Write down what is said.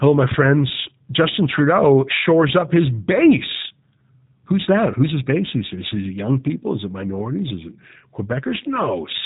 Hello, oh, my friends. Justin Trudeau shores up his base. Who's that? Who's his base? is it young people? Is it minorities? Is it Quebecers? No,